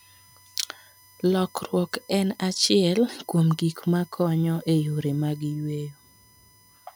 Lokroni , en achiel kuom gik ma konyo e yore mag yweyo.